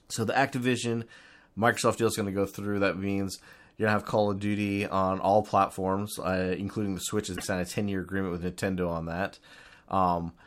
So the Activision Microsoft deal is going to go through. That means you're gonna have Call of Duty on all platforms, uh, including the Switch, as signed a 10-year agreement with Nintendo on that. Um,